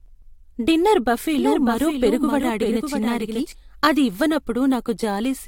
Dinner బఫేలో మరో పెరుగు వడ అడిగిన చిన్నారికి అది ఇవ్వనప్పుడు నాకు జాలేసింది.